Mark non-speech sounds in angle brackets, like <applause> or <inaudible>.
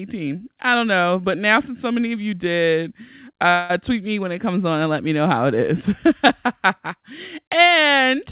2018. I don't know, but now since so many of you did, uh, tweet me when it comes on and let me know how it is. <laughs> and as we're